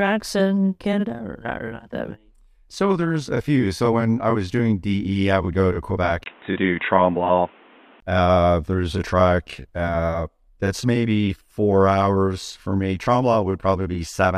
tracks in Canada, or not, or not that many? So there's a few. So when I was doing DE, I would go to Quebec to do Tremblant. Uh, there's a track uh, that's maybe four hours for me. Tremblant would probably be seven